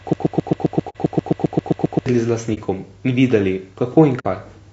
sedli z lastnikom in videli kako in kaj.